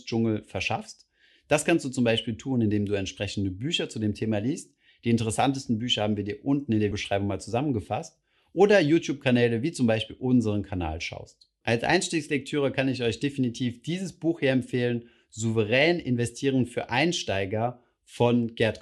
verschaffst. Das kannst du zum Beispiel tun, indem du entsprechende Bücher zu dem Thema liest. Die interessantesten Bücher haben wir dir unten in der Beschreibung mal zusammengefasst. Oder YouTube-Kanäle wie zum Beispiel unseren Kanal schaust. Als Einstiegslektüre kann ich euch definitiv dieses Buch hier empfehlen, Souverän investieren für Einsteiger von Gerd